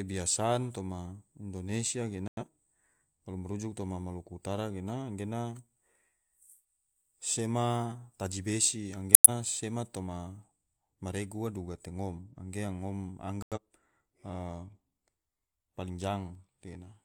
kebiasaan toma indonesia gena kalo merujuk toma maluku utara gena sema taji besi, anggena sema toma maregu ua duga te ngom. anggena yang ngom anggap paling jang